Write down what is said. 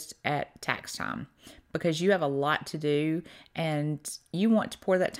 at tax time, because you have a lot to do and you want to pour that